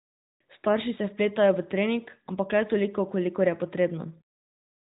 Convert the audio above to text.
Starši se vpletajo v trening, ampak le toliko, kolikor je potrebno.